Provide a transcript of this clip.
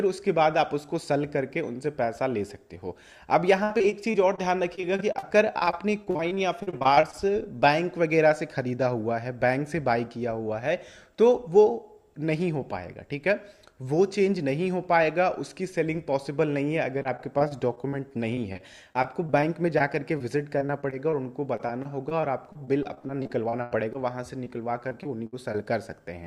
उसके बाद आप उसको सल करके उनसे पैसा ले सकते हो अब यहाँ पे एक चीज़ और ध्यान रखिएगा कि अगर आपने क्वाइन या फिर बार्स बैंक वगैरह से ख़रीदा हुआ है बैंक से बाई किया हुआ है तो वो नहीं हो पाएगा ठीक है वो चेंज नहीं हो पाएगा उसकी सेलिंग पॉसिबल नहीं है अगर आपके पास डॉक्यूमेंट नहीं है आपको बैंक में जा करके के विजिट करना पड़ेगा और उनको बताना होगा और आपको बिल अपना निकलवाना पड़ेगा वहाँ से निकलवा करके उन्हीं को सेल कर सकते हैं